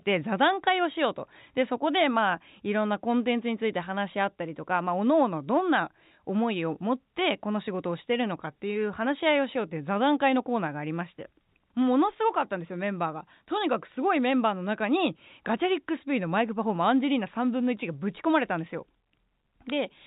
て座談会会をしようと。で、そこで、まあ、いろんなコンテンツについて話し合ったりとか、まあ、おのおのどんな思いを持ってこの仕事をしてるのかっていう話し合いをしようっていう座談会のコーナーがありまして。ものすごかったんですよ、メンバーが。とにかくすごいメンバーの中に、ガチャリックスピード、マイクパフォーマー、アンジェリーナ3分の1がぶち込まれたんですよ。で、